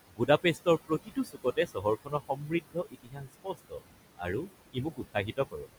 বুদাপেষ্টৰ প্ৰতিটো চুকতে চহৰখনৰ সমৃদ্ধ ইতিহাস স্পষ্ট, আৰু ই মোক উৎসাহিত কৰে।